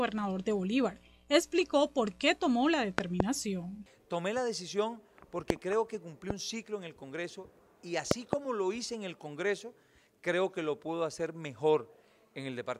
gobernador de Bolívar. Explicó por qué tomó la determinación. Tomé la decisión porque creo que cumplí un ciclo en el Congreso y así como lo hice en el Congreso, creo que lo puedo hacer mejor en el